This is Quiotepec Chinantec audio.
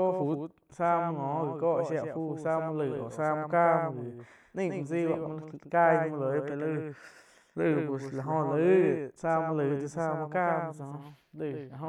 có fut sá muo ngo já có áh shia fu záh muo laig oh záh muo ca muo jih nain muo tsai bá muo cai ná muo loih pe laig, laig pues la oh laig záh muo laig tsá záh muo ka muo tsájo laig áh